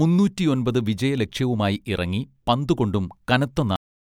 മൂന്നൂറ്റിയൊൻപത് വിജയ ലക്ഷ്യവുമായി ഇറങ്ങി പന്തു കൊണ്ടും കനത്ത